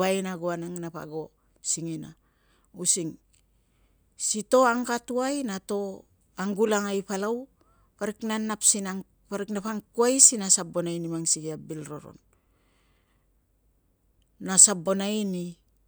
vainagoan ang napa ago singina. Using si to angatuai na to anggulangai palau parik na angkuai si na sabonai ni mang sikei a bil roron. Na sabonai ni